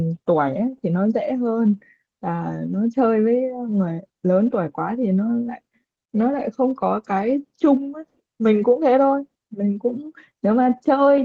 tuổi ấy, thì nó dễ hơn và nó chơi với người lớn tuổi quá thì nó lại nó lại không có cái chung ấy. Mình cũng thế thôi mình cũng nếu mà chơi